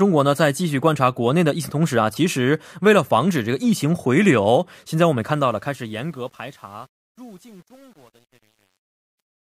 中国呢，在继续观察国内的疫情同时啊，其实为了防止这个疫情回流，现在我们看到了开始严格排查入境中国的一些人员。但是据